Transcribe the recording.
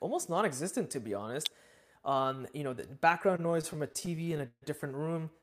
almost non-existent to be honest. Um, you know, the background noise from a TV in a different room